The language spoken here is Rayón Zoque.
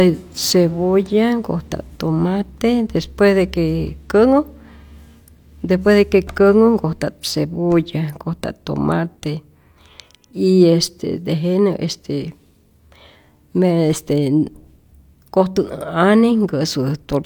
cebolla, nkojta't tomate, despues de que känhu despues de que känhu nkojta't cebolla, nkojta't tomate y este tejenä este nä este nkojtu't ä ane' nkä'sutät